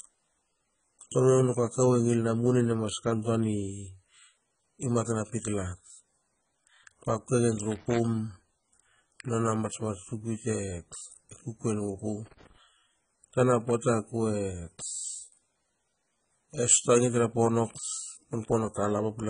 ktomnu kakao engilna munen emas kantuani matna pitla pakkegen tru pum nona mats mar tukui te kukui enuguku, tana pota kue stangi tra ponok pon ponok kala paplaku